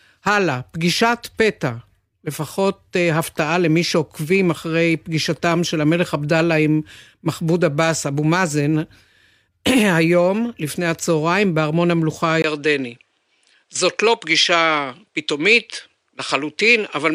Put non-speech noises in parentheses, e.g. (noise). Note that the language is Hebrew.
הלאה, פגישת פתע, לפחות uh, הפתעה למי שעוקבים אחרי פגישתם של המלך עבדאללה עם מחבוד עבאס, אבו מאזן, (clears throat) היום, לפני הצהריים, בארמון המלוכה הירדני. זאת לא פגישה פתאומית לחלוטין, אבל